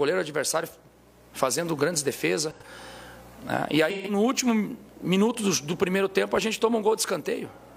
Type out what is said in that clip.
goleiro adversário fazendo grandes defesas. Ah, e aí, no último minuto do, do, primeiro tempo, a gente toma um gol de escanteio.